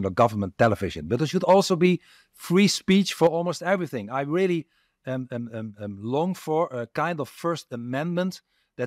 or government television, but there should also be free speech for almost everything. I really um um, um, um, long for a kind of First Amendment that